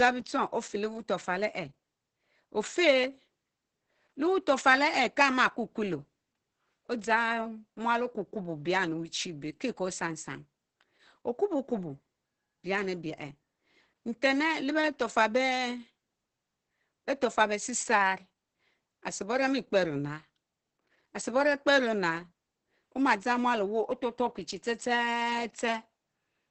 bitchong ofáy le buturotal eeh, Ofãy lewuu turofal eh eéh Kamákukuló odzang mual ókukubo bián lebichi E'béh Kieko tsangtsang; Okubó-kubo bian E'biech nten ech lebeh turofal bé sisarr Asaboro Amikperr Onárr, Omadzang mual eeh E'weeh otuop tuop tuop kichi tsetseser